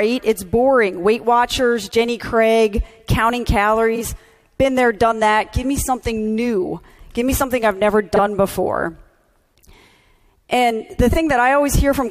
right? It's boring. Weight Watchers, Jenny Craig, counting calories, been there, done that. Give me something new. Give me something I've never done before. And the thing that I always hear from